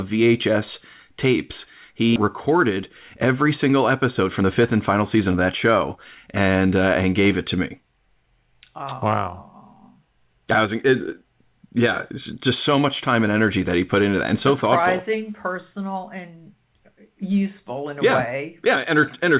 VHS tapes. He recorded every single episode from the fifth and final season of that show, and uh, and gave it to me. Wow, was it, yeah, just so much time and energy that he put into that, and so thoughtful, surprising, personal, and useful in a yeah. way. Yeah, enter-